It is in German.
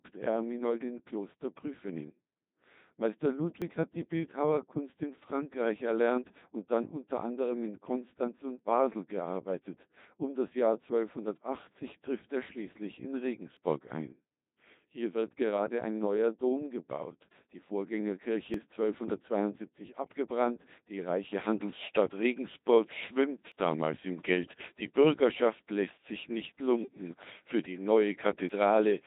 Abt Erminold in Kloster Prüfening. Meister Ludwig hat die Bildhauerkunst in Frankreich erlernt und dann unter anderem in Konstanz und Basel gearbeitet. Um das Jahr 1280 trifft er schließlich in Regensburg ein. Hier wird gerade ein neuer Dom gebaut. Die Vorgängerkirche ist 1272 abgebrannt, die reiche Handelsstadt Regensburg schwimmt damals im Geld, die Bürgerschaft lässt sich nicht lumpen, für die neue Kathedrale